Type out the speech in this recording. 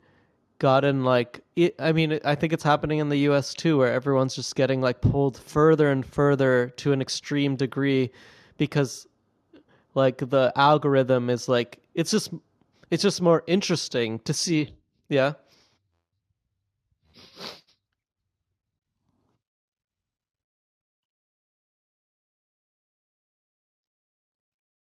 gotten like it, i mean i think it's happening in the us too where everyone's just getting like pulled further and further to an extreme degree because like the algorithm is like it's just it's just more interesting to see yeah